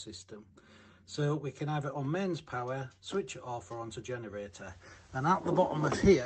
system. So we can have it on mains power, switch it off or onto generator. And at the bottom of here,